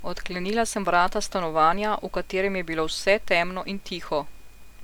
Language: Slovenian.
Odklenila sem vrata stanovanja, v katerem je bilo vse temno in tiho.